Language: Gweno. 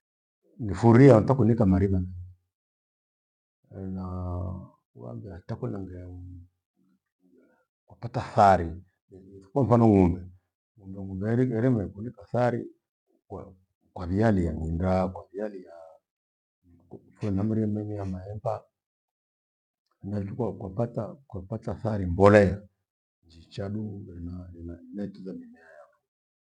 nifurie atakunika maripha mengi. Naa wambe hata kwenda ngeai, hata thari kwa mfano ng'ombe, ng'ombe yang'undu yairi- yairima ikunika thari kwaviali nyinda, kwavialia tengire minyema maemba nekipoa kwapata kwapata thari mbolea njicha duu hena hena netunza mimea yapho.